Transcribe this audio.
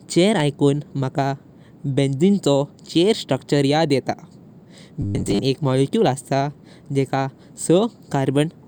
Chair ऐकून माका benzene चो चेयर स्ट्रक्चर याद येता। बेंझीन एक मॉलिक्यूल असता जातेका सा कार्बन